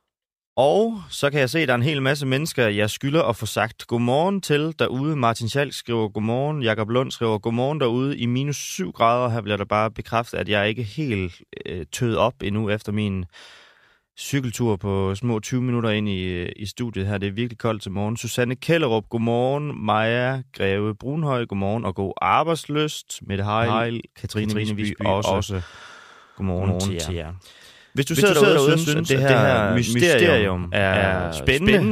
Og så kan jeg se, at der er en hel masse mennesker, jeg skylder at få sagt godmorgen til derude. Martin Schalk skriver godmorgen, Jakob Lund skriver godmorgen derude i minus 7 grader. Her bliver der bare bekræftet, at jeg ikke helt øh, tød op endnu efter min cykeltur på små 20 minutter ind i, øh, i studiet her. Det er virkelig koldt til morgen. Susanne Kellerup, godmorgen. Maja Greve Brunhøj, godmorgen og god arbejdsløst. Mette Heil, Katrine Visby også. Godmorgen til jer. Hvis du sidder derude og synes, at det her mysterium er spændende,